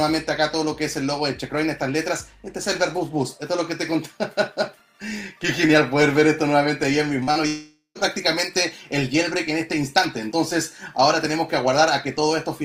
nuevamente acá todo lo que es el logo de Checkroin, estas letras. Este es el Verbus Bus. Esto es lo que te contaba. Qué genial poder ver esto nuevamente ahí en mis manos. prácticamente el jailbreak en este instante. Entonces, ahora tenemos que aguardar a que todo esto